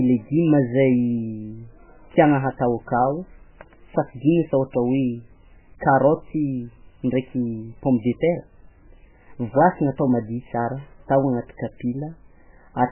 legioma zay tiagna atao akao, safidigny asa ohatra hoe karaoty, ndraiky pomme de tera voasana atao madio tsara atao agnaty kapila